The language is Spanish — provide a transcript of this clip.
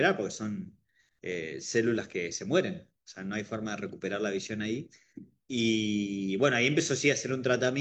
porque son eh, células que se mueren, o sea, no hay forma de recuperar la visión ahí y bueno, ahí empezó sí, a hacer un